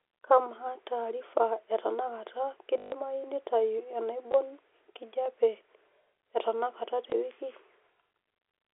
kamaa taarifa etenakata kidimayu nitau enaibon enkijape etanakata te wiki